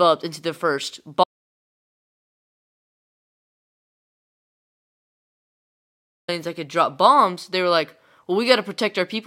developed into the first bomb, planes that could drop bombs, they were like, well, we got to protect our people